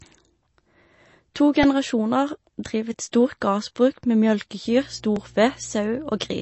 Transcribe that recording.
To generasjonar driv eit stort gardsbruk med mjølkekyr, storfe, sau og gris.